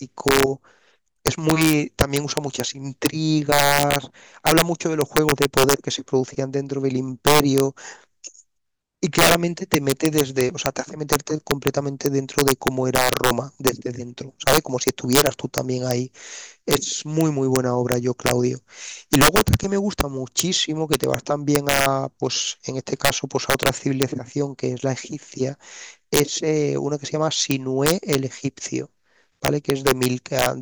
Es muy, también usa muchas intrigas, habla mucho de los juegos de poder que se producían dentro del imperio y claramente te mete desde, o sea, te hace meterte completamente dentro de cómo era Roma desde dentro, ¿sabes? Como si estuvieras tú también ahí. Es muy, muy buena obra, yo, Claudio. Y luego otra que me gusta muchísimo, que te vas también a, pues, en este caso, pues a otra civilización que es la egipcia es eh, uno que se llama Sinué el Egipcio, ¿vale? Que es de Milka,